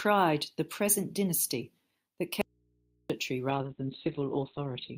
decried "the present dynasty" that kept military rather than civil authority.